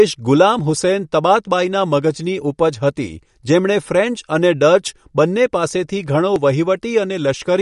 ગુલામ હુસૈન તબાતબાઈના મગજની ઉપજ હતી, જેમણે ફ્રેન્ચ અને ડચ બંને પાસેથી ઘણો વહીવટી અને લશ્કરી